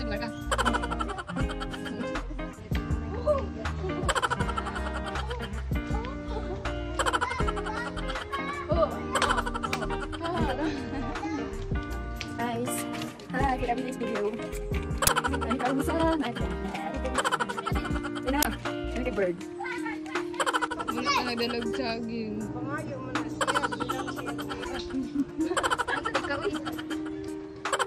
na ka. Guys, hi, kita bilis video. Ay, parang gusto na. Ay, na. Ay, bird. Muna ka nagdalag jogging. Pangayo mo na siya.